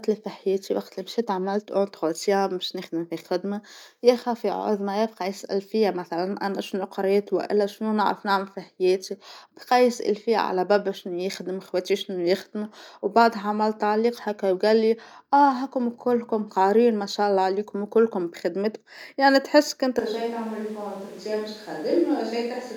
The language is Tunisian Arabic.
لي في حياتي وقت لبشت عملت انترودسيا باش نخدم في الخدمة، يا خافي أقعد ما يبقى يسأل فيا مثلا أنا شنو قريت ولا شنو نعرف نعمل في حياتى بقا يسأل فيا على بابا باش نخدم خواتي بيش يخدموا، وبعدها عمل تعليق هكا وقالى اه هاكم كلكم قاريين ما شاء الله عليكم كل بخدمتكم، يعني تحس كنت جاي تعمل فانترودسيا باش تخدمني ولا جاي تحسد